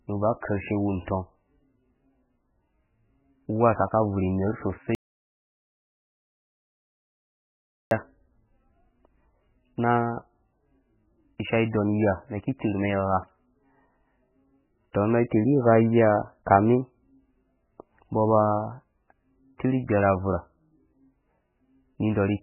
nu uba ukarshe uwu untɔɔ̃, uwuha, asaka avur imerh sosai, ni iya ha umɛn iki itirhumen ighigha, utɔ umɛn itirhi igha iyiha, kami umbɔ aba atirhi igbɛ abvurh ha ni ĩdorhi